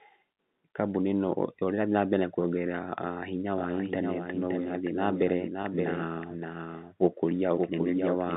kambũni ĩno o ũrĩa ĩrathiĩ na mbere na kuongerera hinya wa internet noguo ĩrathiĩ na mbere na gũkũria ũkinyanĩria wa,